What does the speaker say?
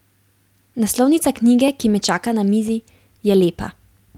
Naslovnica knjige, ki me čaka na mizi, je lepa.